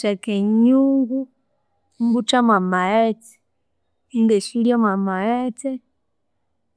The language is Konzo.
enyungu ingutha mwamaghetse ingasulyamwamaghetse